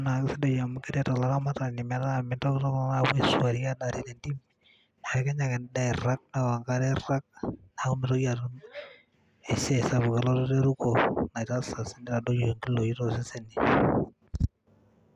naa sidai amu keret olaramatani metaa meitoki toki aapuo aisuari adaari tentim, neeku enyake endaa eirrag neok enkare eirrag neaku meitoki atum esuai sapuk elototo eruko naitasas neitodoyio nkiloi tosesen.